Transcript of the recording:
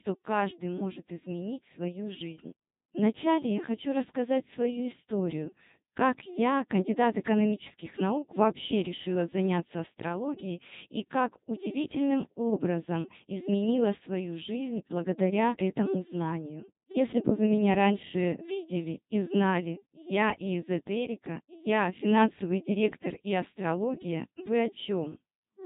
что каждый может изменить свою жизнь. Вначале я хочу рассказать свою историю, как я, кандидат экономических наук, вообще решила заняться астрологией и как удивительным образом изменила свою жизнь благодаря этому знанию. Если бы вы меня раньше видели и знали, я и эзотерика, я финансовый директор и астрология, вы о чем?